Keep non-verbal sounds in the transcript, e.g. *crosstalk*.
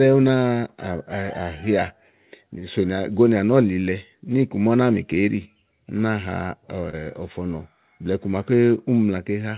ɖɛ́ɛ́ ú náa àhià sònìà, gonìà nɔ́ɔ̀lilɛ iku ma ú náa mìkè éɖí ú náa ha *hesitation* ɔ̀fɔ̀nɔ̀ blɛ̀ɛ iku maké úni mla ké há